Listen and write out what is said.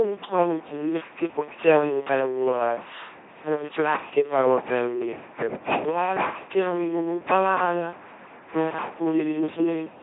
kovu toa rutu ira kekeavoi votaevuoraga a viaposora kekepa vo vutuoia, ari votaevuo ragaia ra kekeavo i rapa uririruturai.